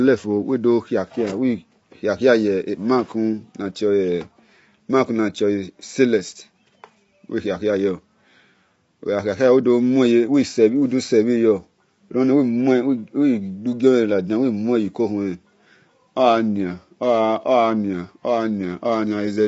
gha-lefo wil, do khia- khia ye kpamaku na tioe stalless wil khia-kha yor wel gha khia khia yor wil dor sebhi hi yor egheni wi duo giomheren ladiun wil mue yu-ko-khuele ogha nia oghania oghai ze